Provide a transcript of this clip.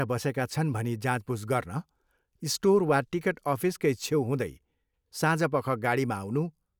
बसेका छन् भनी जाँचबुझ गर्न स्टोर वा टिकट अफिसकै छेउ हुँदै साँझपख गाडीमा आउनु